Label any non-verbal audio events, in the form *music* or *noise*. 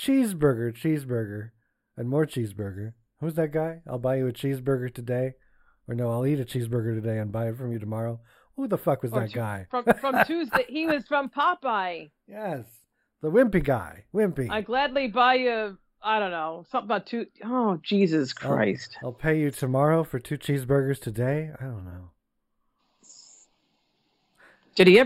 cheeseburger, cheeseburger, and more cheeseburger. Who's that guy? I'll buy you a cheeseburger today, or no, I'll eat a cheeseburger today and buy it from you tomorrow. Who the fuck was or oh, that t- guy? From, from *laughs* Tuesday, he was from Popeye. Yes, the wimpy guy, wimpy. I gladly buy you. I don't know something about two. Oh Jesus Christ! I'll, I'll pay you tomorrow for two cheeseburgers today. I don't know. Did he